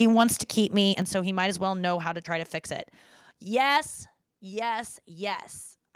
wants to keep me, and so he might as well know how to try to fix it. Yes, yes, yes.